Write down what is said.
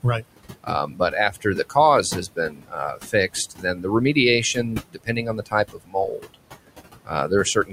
Right. Um, but after the cause has been uh, fixed, then the remediation, depending on the type of mold, uh, there are certain